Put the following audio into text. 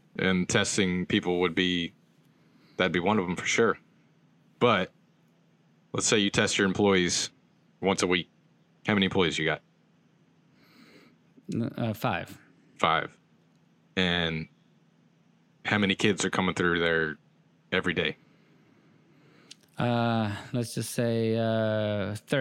and testing people would be that'd be one of them for sure. But let's say you test your employees once a week. How many employees you got? Uh, five. Five. And how many kids are coming through there every day? Uh, let's just say uh,